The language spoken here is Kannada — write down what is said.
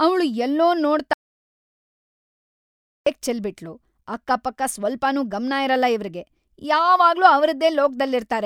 ಅವ್ಳು ಎಲ್ಲೋ ನೋಡ್ತಾ ಕೇಕ್‌ ಚೆಲ್ಲ್‌ ಬಿಟ್ಳು, ಅಕ್ಕಪಕ್ಕ ಸ್ವಲ್ಪನೂ ಗಮ್ನ ಇರಲ್ಲ ಇವ್ರಿಗೆ, ಯಾವಾಗ್ಲೂ ಅವ್ರದೇ ಲೋಕ್ದಲ್ಲಿರ್ತಾರೆ.